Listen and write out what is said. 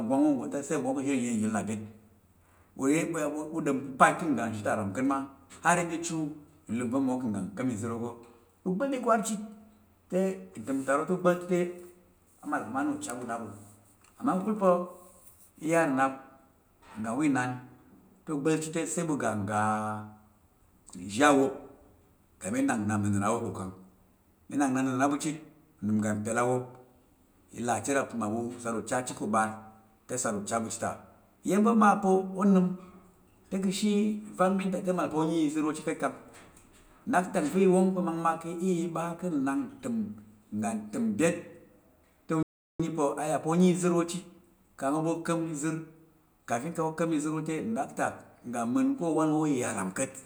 nggwang wo nggote ngilingil na byet. U ya ɓu ɗom pa̱ ʉ pat ka̱ nzhiva̱ ta lap rat maꞌ har, ɓa i chi i lum va̱ mmawo ka̱m izar wa ka̱’. U gbal igwar chit te ntam itanokte ugbal chit te, a’ mal pa̱ mma na uchar ɓu na ɓu. amma’ ka̱kulpa̱ i ya’ naap ngga nwa inan, te ugball chit te ɓu ga ngu inzhi awop ga mi nak nnap nnana̱n a’ wo ka’ kang mi naknnap u sat uchar chit ka’ uɓar te sat u char ɓu chit ta̱. Iyanwo chit ka̱t kang, ndaktak va̱ i wong pa makmak ka̱ i iya i ɓa ka’ nnak ntam ngga ntam mbyet, te nyu pa̱ aya pa̱ a nyi izar wo chit ƙang o ɓa o ka̱m izar kafin kang oɓa o ra̱m izar wo te nɗaktak ngga mman ka̱ owan wo i ya lap ka̱t.